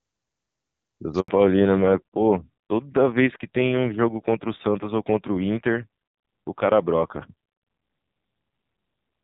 Eu sou Paulino, mas, pô, toda vez que tem um jogo contra o Santos ou contra o Inter, o cara broca.